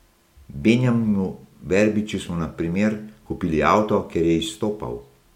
Benjaminu Verbiču smo, na primer, kupili avto, ker je izstopal.